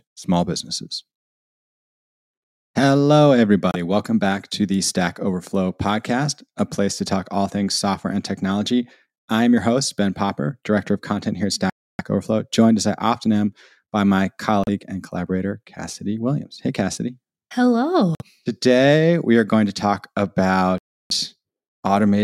small businesses. Hello, everybody. Welcome back to the Stack Overflow podcast, a place to talk all things software and technology I am your host, Ben Popper, Director of Content here at Stack Overflow, joined as I often am by my colleague and collaborator, Cassidy Williams. Hey, Cassidy. Hello. Today, we are going to talk about automated